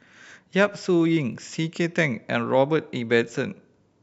Yap Su Yin C K Tang and Robert Ibbetson